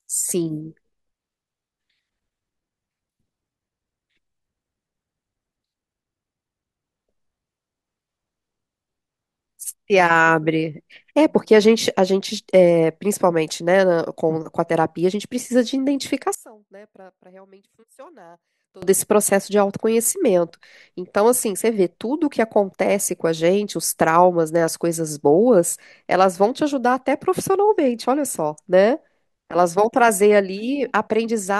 Sim. Se abre. É, porque a gente, a gente é, principalmente, né, na- com, com a terapia, a gente precisa de identificação, né, para para realmente funcionar todo esse processo de autoconhecimento. Então, assim, você vê tudo o que acontece com a gente, os traumas, né, as coisas boas, elas vão te ajudar até profissionalmente, olha só, né? Elas vão trazer ali aprendizados